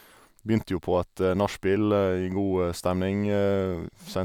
Begynte jo på et nachspiel i god stemning sent